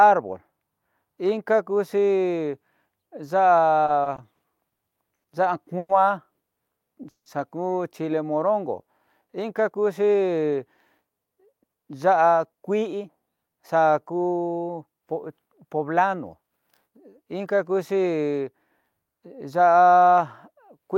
arbol inka kuxhii ya'á ya'á kuan, naku chile moronko inka kuxhi ya'á kuii, xa ku poblano inka kuxhii ya'á